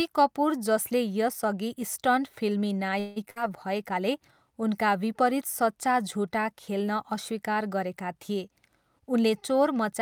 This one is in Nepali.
कपुर जसले यसअघि 'स्टन्ट फिल्मी नायिका' भएकाले उनका विपरीत सच्चा झुठा खेल्न अस्वीकार गरेका थिए, उनले चोर मचाये